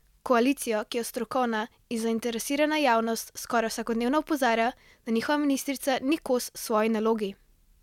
Koalicijo, ki jo strokovna in zainteresirana javnost skoraj vsakodnevno opozarja, da njihova ministrica ni kos svoji nalogi.